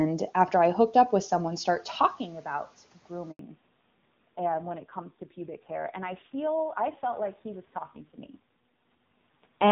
after i hooked up with someone start talking about grooming um, when it comes to pubic hair and i feel i felt like he was talking to me